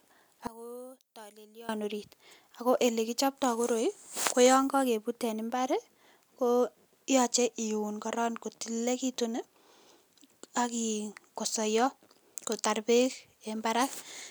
ako talelian orit ako ole kipchaptai koroi koyaan yaan kakebuut en mbar ii ko yachei iun korong kotilililegituun ii ak ii kosayaa kotaar beek en barak